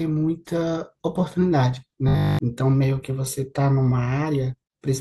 tem muita oportunidade, né? Então, meio que você está numa área,